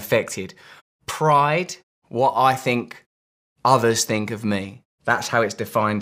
affected. Pride, what I think others think of me. That's how it's defined